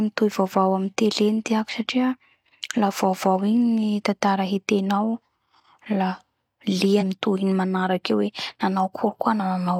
mitohy vaovao amy tele tiako satria la vaovao igny tatara hetenao la lia amy tohiny magnaraky eo ho manao akory koa; manao